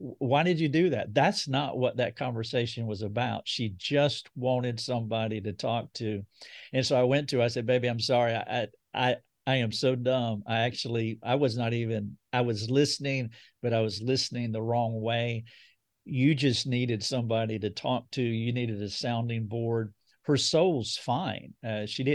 Why did you do that? That's not what that conversation was about. She just wanted somebody to talk to. And so I went to I said, Baby, I'm sorry. I, I, I am so dumb. I actually, I was not even, I was listening, but I was listening the wrong way. You just needed somebody to talk to. You needed a sounding board her soul's fine. Uh, she didn't